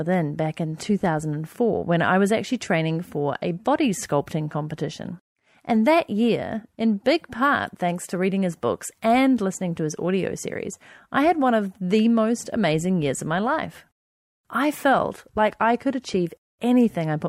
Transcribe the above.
Within, back in 2004 when I was actually training for a body sculpting competition. And that year, in big part thanks to reading his books and listening to his audio series, I had one of the most amazing years of my life. I felt like I could achieve anything I put